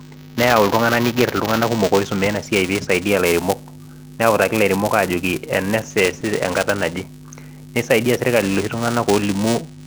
neyau iltung'anak niger itung'anak kumok oisomeya ena siai neutaki ilairemok ajoki ena saa esi enkata naje, nisaidia serikali iloshi tung'anak olimu